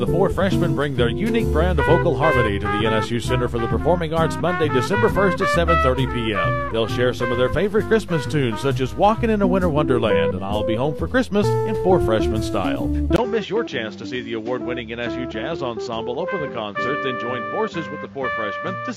the four freshmen bring their unique brand of vocal harmony to the NSU Center for the Performing Arts Monday, December 1st at 7.30 p.m. They'll share some of their favorite Christmas tunes such as Walking in a Winter Wonderland and I'll Be Home for Christmas in four freshmen style. Don't miss your chance to see the award-winning NSU Jazz Ensemble open the concert, then join forces with the four freshmen to